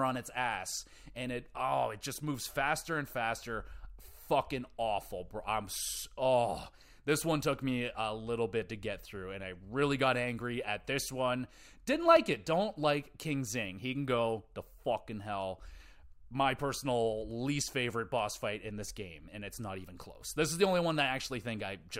on its ass, and it oh, it just moves faster and faster. Fucking awful, bro. I'm so, oh this one took me a little bit to get through, and I really got angry at this one. Didn't like it. Don't like King Zing. He can go to fucking hell. My personal least favorite boss fight in this game, and it's not even close. This is the only one that I actually think I